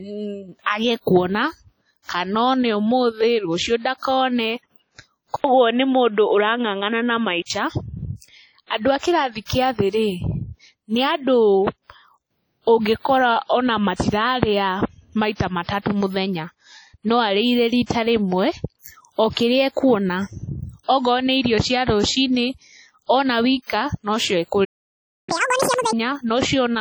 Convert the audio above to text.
age kũona kana one ũmũthĩ, rũciũ ndakone, koguo nĩ mũndũ ũrang'ang'ana na maica. Andũ a kĩrathi gĩa thĩ rĩ, nĩ andũ ũngĩkora o na matirarĩa maita matatũ mũthenya, no arĩire rita rĩmwe o kĩrĩe ekuona, ongo nĩ irio cia rũcinĩ ona wika no cio ekũrĩa, ongo nĩ cia mũthenya nocio ona